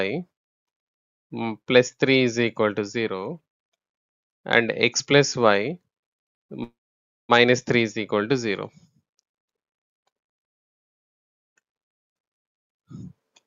y mm, plus 3 is equal to 0 and x plus y minus 3 is equal to 0.